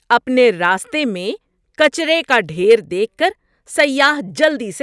اپنے راستے میں کچرے کا ڈھیر دیکھ کر سیاح جلدی سے